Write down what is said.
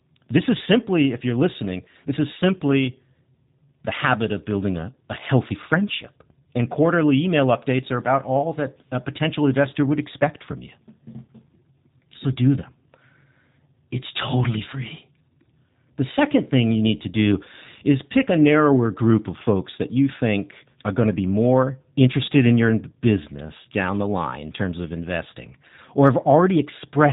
This is simply, if you're listening, this is simply the habit of building a, a healthy friendship. And quarterly email updates are about all that a potential investor would expect from you. So do them. It's totally free. The second thing you need to do is pick a narrower group of folks that you think are going to be more interested in your business down the line in terms of investing, or have already expressed